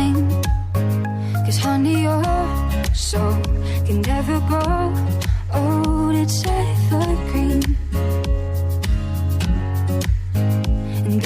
same. Cause honey, your soul can never grow old, it's evergreen. And